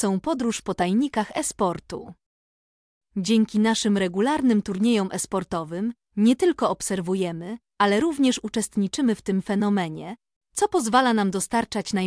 podróż po tajnikach e-sportu. Dzięki naszym regularnym turniejom e-sportowym nie tylko obserwujemy, ale również uczestniczymy w tym fenomenie, co pozwala nam dostarczać